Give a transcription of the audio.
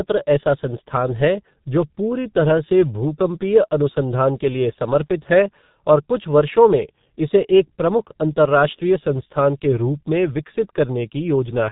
ऐसा संस्थान है जो पूरी तरह से भूकंपीय अनुसंधान के लिए समर्पित है और कुछ वर्षों में इसे एक प्रमुख अंतरराष्ट्रीय संस्थान के रूप में विकसित करने की योजना